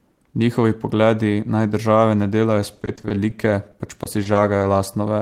Njihovi pogledi naj države ne delajo spet velike, pač pa si žagajo lastno